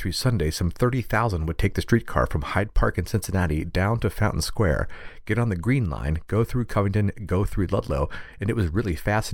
through Sunday, some 30,000 would take the streetcar from Hyde Park in Cincinnati down to Fountain Square, get on the Green Line, go through Covington, go through Ludlow, and it was really fascinating,